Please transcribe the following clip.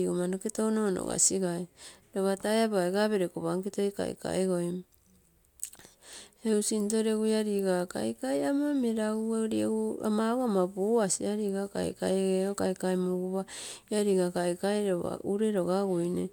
ligomma noke touno onogasigai lopata ia paiga perekupanke toi kaikai goim. Egu sinto lagu ia liga kaikai ama melagu. Melagu legu egu amago ama puasi ia liga kaikai ege ogo kaiakai mugupa lopa ure wgaguine.